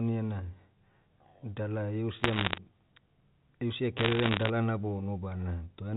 ena, dala iusiam, iusia kererem dalana bo unubana. Toh